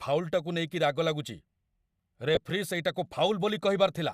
ଫାଉଲ୍‌ଟାକୁ ନେଇକି ରାଗ ଲାଗୁଚି! ରେଫରୀ ସେଇଟାକୁ ଫାଉଲ୍ ବୋଲି କହିବାର ଥିଲା ।